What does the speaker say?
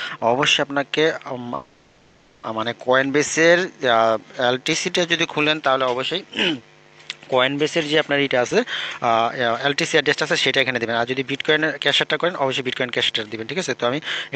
অবশ্যই আপনাকে মানে কয়েন বেসের এলটিসিটা যদি খুলেন তাহলে অবশ্যই কয়েন বেসের যে আপনার ইটা আছে এলটিসি অ্যাড্রেসটা আছে সেটা এখানে দেবেন আর যদি বিটকয়েনের ক্যাশারটা করেন অবশ্যই বিটকয়েন ক্যাশারটা দেবেন ঠিক আছে তো আমি